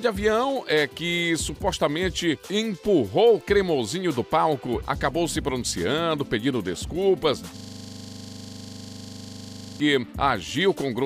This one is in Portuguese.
Avião é que supostamente empurrou o cremosinho do palco, acabou se pronunciando, pedindo desculpas, que agiu com